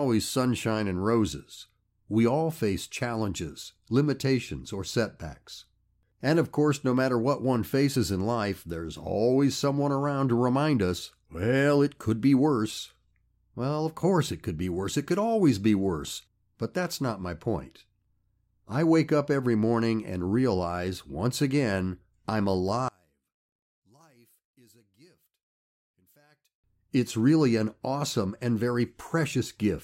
always sunshine and roses. We all face challenges, limitations, or setbacks. And of course, no matter what one faces in life, there's always someone around to remind us, well, it could be worse. Well, of course it could be worse. It could always be worse. But that's not my point. I wake up every morning and realize, once again, I'm alive. Life is a gift. In fact, it's really an awesome and very precious gift,